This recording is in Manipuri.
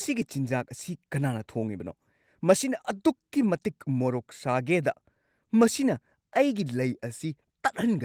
ꯃꯁꯤꯒꯤ ꯆꯤꯟꯖꯥꯛ ꯑꯁꯤ ꯀꯅꯥꯅ ꯊꯣꯡꯉꯤꯕꯅꯣ? ꯃꯁꯤ ꯑꯗꯨꯛꯀꯤ ꯃꯇꯤꯛ ꯃꯔꯣꯛ ꯁꯥꯒꯦꯗ ꯃꯁꯤꯅ ꯑꯩꯒꯤ ꯂꯩ ꯑꯁꯤ ꯇꯠꯍꯟꯒꯅꯤ꯫